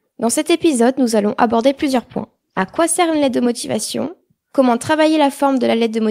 Dans cet épisode, nous allons aborder plusieurs points. À quoi sert une lettre de motivation Comment travailler la forme de la lettre de